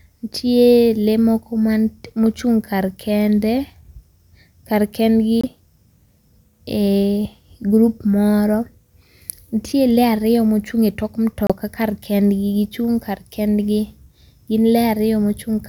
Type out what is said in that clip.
,nitie lee moko mochung' kar kende, kar kendgi ee group moro, nitie lee ariyo mochung' etok mutoka kar kendgi gi chung' kar kendgi. Gin lee ariyo mochung'